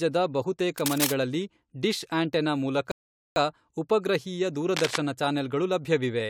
ರಾಜ್ಯದ ಬಹುತೇಕ ಮನೆಗಳಲ್ಲಿ ಡಿಶ್ ಆಂಟೆನಾ ಮೂಲಕ ಉಪಗ್ರಹೀಯ ದೂರದರ್ಶನ ಚಾನೆಲ್ಗಳು ಲಭ್ಯವಿವೆ.